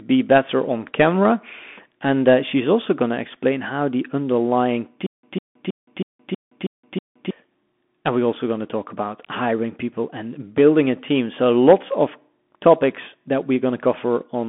be better on camera. And uh, she's also going to explain how the underlying And we're also going to talk about hiring people and building a team. So, lots of topics that we're going to cover on